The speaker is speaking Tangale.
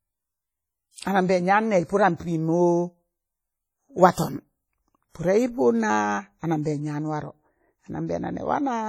Anambẹẹn yaan nẹz pụdam pịmọ watọn, pụdẹị pụdna anambẹẹn yaan warọ, anambẹẹna nẹ wanaa